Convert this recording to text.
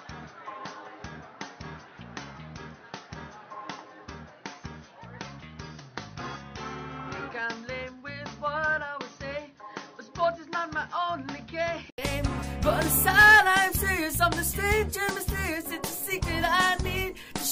I'm lame with what I would say, but sports is not my only game. But inside I'm serious, I'm the strange and mysterious. It's a secret I need to